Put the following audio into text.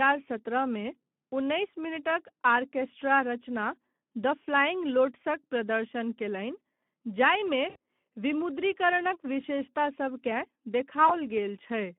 हजार सत्रह मे उन्नैस मिनटक आर्केस्ट्रा रचना द फ्लाइंग लोटसक प्रदर्शन कयलनि जाहिमे विमुद्रीकरणक विशेषता सभकेँ देखाओल गेल छै।